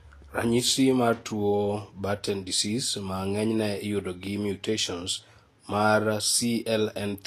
Ranyisi mar tuo Batten disease ma ng'enyne iyudo gi mutations mar CLN3